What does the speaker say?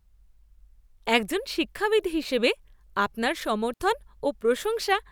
একজন শিক্ষাবিদ হিসেবে আপনার সমর্থন ও প্রশংসা